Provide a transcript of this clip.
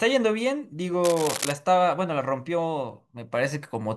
yendo bien, digo, la estaba, bueno, la rompió, me parece que como